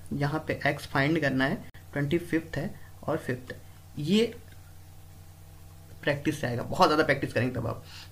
यहाँ पे x find करना है ट्वेंटी फिफ्थ है और फिफ्थ ये प्रैक्टिस से आएगा बहुत ज़्यादा प्रैक्टिस करेंगे तब आप